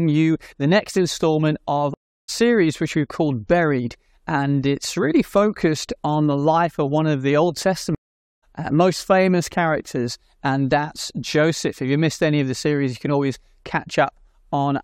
you the next instalment of series, which we've called Buried. And it's really focused on the life of one of the Old Testament's uh, most famous characters, and that's Joseph. If you missed any of the series, you can always catch up on